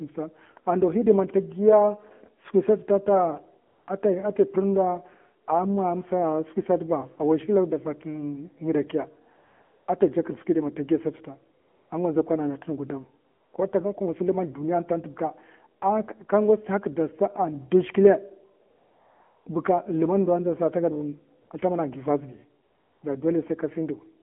simstad ndoli indi man ta giya skwisa satata ata pir ndo a ma skwis satata a wai zhikle da vata in gikakke a tajakda skwi indi man tagaya sata a nga nzakwana ana tmga gudum ko tagwad ka gwats sldambad duniya tantabaka gwats harkida sata anade zhikle bukka slimbad ndo nasa tagwad bukka a slambada gwa azibi dole ka findiv.